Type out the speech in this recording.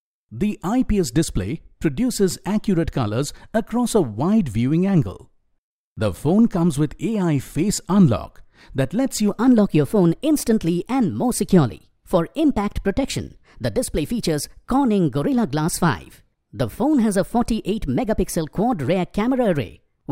The IPS display produces accurate colors across a wide viewing angle. The phone comes with AI Face Unlock that lets you unlock your phone instantly and more securely. For impact protection, the display features Corning Gorilla Glass 5. The phone has a 48 megapixel quad rear camera array